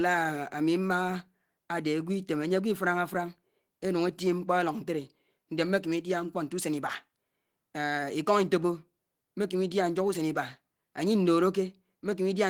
ala ámi mághá ádè ágwò itém ányè ágwò ifráná fráñ énúñ étim mkpò é ntèdè ándè mmékémé idiá mkpò ntè ùsén iba ch!ikóñ ĩntòpò, mmèkèmè idiá nyòhò ùsen iba ányè indòròke, mmè kèmè diá